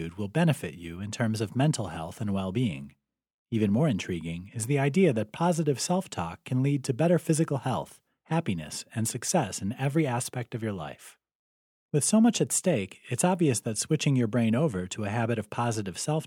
will benefit you in terms of mental health and well being. Even more intriguing is the idea that positive self talk can lead to better physical health, happiness, and success in every aspect of your life. With so much at stake, it's obvious that switching your brain over to a habit of positive self